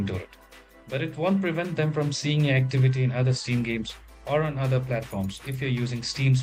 Dota, 2, but it won't prevent them from seeing your activity in other Steam games or on other platforms if you're using Steam's